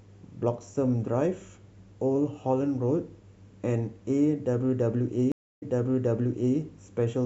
Bloxhome Drive Old Holland Road and A W W A Special